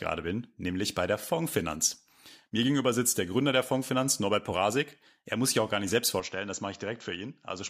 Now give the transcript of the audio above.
gerade bin, nämlich bei der Fondfinanz. Mir gegenüber sitzt der Gründer der Fondfinanz, Norbert Porasik. Er muss sich auch gar nicht selbst vorstellen, das mache ich direkt für ihn, also